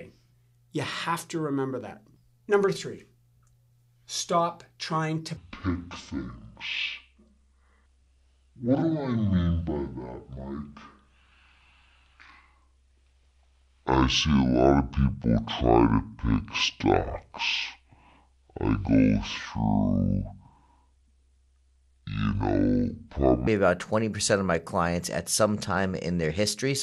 You have to remember that. Number three, stop trying to pick things. What do I mean by that, Mike? I see a lot of people try to pick stocks. I go through, you know, probably about 20% of my clients at some time in their history, sometimes before